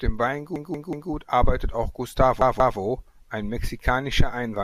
dem Weingut arbeitet auch Gustavo, ein mexikanischer